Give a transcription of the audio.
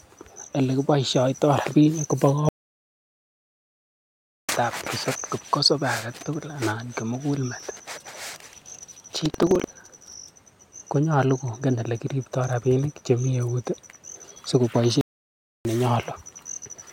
ole kiboishoito rabinik ko bo ab kipkosobe age tuguk anan kimgul met. Chitugul konyolu kongen ole kiripto rabinik chemi eut sikoboisien ne nyolu.